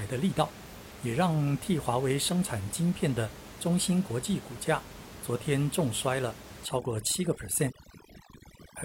的力道。也让替华为生产晶片的中芯国际股价昨天重摔了超过七个 percent，